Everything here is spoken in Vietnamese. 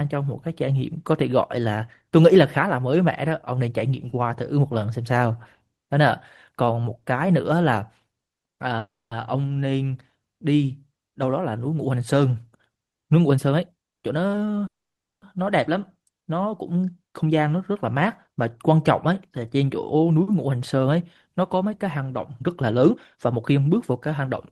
cho ông một cái trải nghiệm có thể gọi là tôi nghĩ là khá là mới mẻ đó ông nên trải nghiệm qua thử một lần xem sao đó nè còn một cái nữa là à, ông nên đi đâu đó là núi Ngũ Hành Sơn Núi Ngũ Hành Sơn ấy chỗ nó nó đẹp lắm nó cũng không gian nó rất là mát mà quan trọng ấy là trên chỗ núi Ngũ Hành Sơn ấy nó có mấy cái hang động rất là lớn và một khi ông bước vào cái hang động